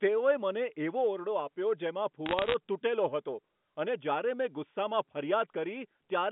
તેઓએ મને એવો ઓરડો આપ્યો જેમાં ફૂવારો તૂટેલો હતો, અને જ્યારે મેં ગુસ્સામાં ફરિયાદ કરી ત્યારે